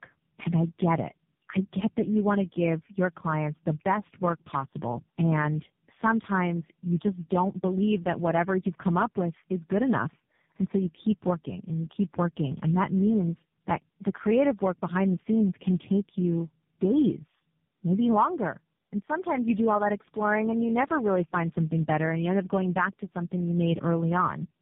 And I get it. I get that you want to give your clients the best work possible. And sometimes you just don't believe that whatever you've come up with is good enough. And so you keep working and you keep working. And that means that the creative work behind the scenes can take you days maybe longer. And sometimes you do all that exploring and you never really find something better and you end up going back to something you made early on.